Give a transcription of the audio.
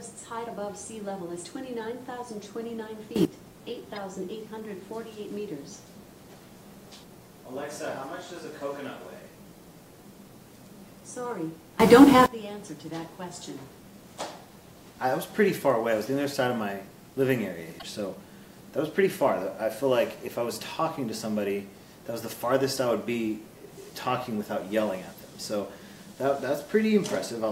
height above sea level is 29,029 feet, 8,848 meters. Alexa, how much does a coconut weigh? Sorry, I don't have the answer to that question. I was pretty far away. I was the other side of my living area so that was pretty far. I feel like if I was talking to somebody, that was the farthest I would be talking without yelling at them. So that, that's pretty impressive. I